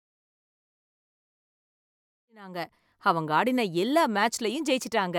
இந்த சீசன்ல இந்த டீம் ரொம்ப நல்லா விளையாடினாங்க, அவங்க ஆடின எல்லா மேட்ச்லயும் ஜெயிச்சுட்டாங்க.